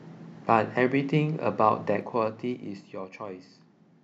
but everything about that quality is your choice